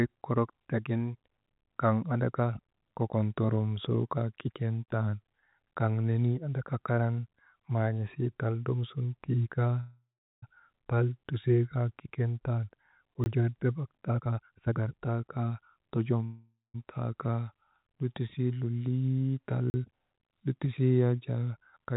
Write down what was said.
kodrok tagin kaŋ andaka kokon tondromsoo kaa jaa kiken tan, kaŋ nenii andaka maan̰isii tal ndrosun tii kaa tal tusee kaa kiken tan, wujaa drabak taa kaa sagar taa kaa, tojom taa kaa lutosii lollii tal, lutosii yak jaa kay